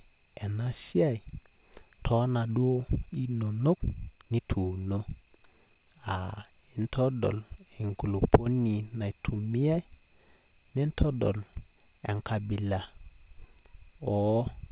enasiai, tonaduo inonok, nituuno. Ah intodol enkulupuoni naitumiai, nintodol enkabila